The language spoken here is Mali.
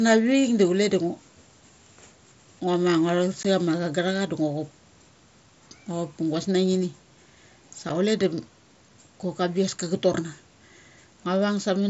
vik du chule du ngu nguam ma ngua char sa chama chagtha cha da ngua chop. Nuga chop su gu snaingini sa chule da unite bebiaska cha torna. Nuga vung sameno